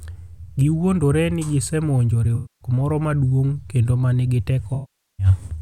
Giwuondore ni gisemonjo moro maduong' kendo ma nigi teko